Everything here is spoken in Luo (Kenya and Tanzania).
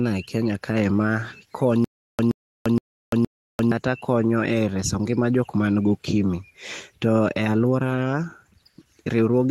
e Kenya kae makonyo kata konyo e reso ngima jokmango okimi. To e alwora, riwruoge